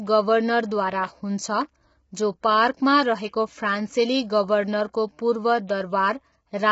गभर्नरद्वारा हुन्छ, जो पार्कमा रहेको फ्रान्सेली गभर्नरको पूर्व दरबार